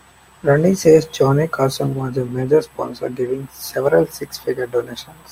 Randi says Johnny Carson was a major sponsor, giving several six-figure donations.